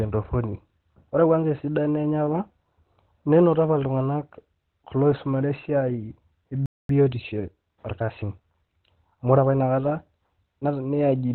entoroni, ore kwanza esidano enye apa enoto apa iltunganak loisumare esiai ebiotisho orkasi amu ore apa inakata neajiri